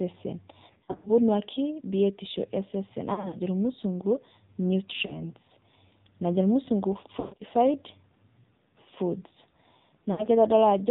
esesen natoponoaki biotisho esesen ana najoo musunguu nutrients najoo musunguu [cs fortified food keitodooluu ajoo